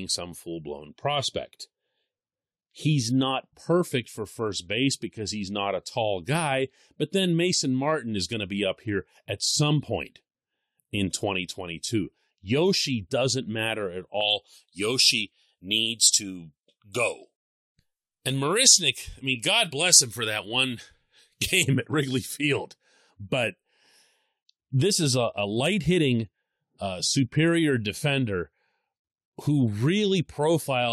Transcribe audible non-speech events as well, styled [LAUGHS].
some full blown prospect. He's not perfect for first base because he's not a tall guy, but then Mason Martin is going to be up here at some point in 2022. Yoshi doesn't matter at all. Yoshi needs to go. And Marisnick, I mean, God bless him for that one [LAUGHS] game at Wrigley Field. But this is a, a light hitting uh, superior defender who really profiles